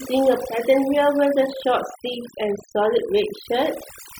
seeing a pattern here with the shorts sleeves and solid red shirts